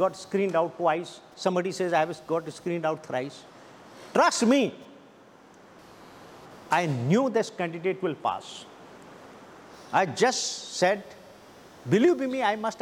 got screened out twice. Somebody says I have got screened out thrice. Trust me, I knew this candidate will pass. I just said, believe me, I must